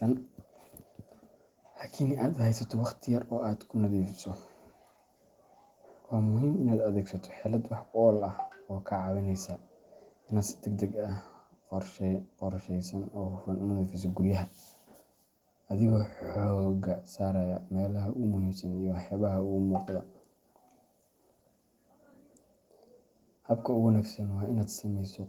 laakiin aad haysto waqti yar oo aad ku nadiifiso, waa muhiim inaad adeegsato xeelad wax ku ool ah oo kaa caawineysa inaad si degdeg ah, qorshaysan, oo hufan u nadiifiso guryaha, adigoo xoogga saaraya meelaha ugu muhiimsan iyo waxyaabaha ugu muuqda. Habka ugu wanaagsan waa inaad samaysato